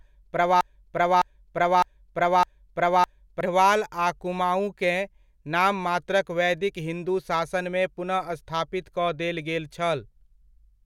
गढ़वाल आ कुमाऊँकेँ नाममात्रक वैदिक हिन्दू शासनमे पुनःस्थापित कऽ देल गेल छल।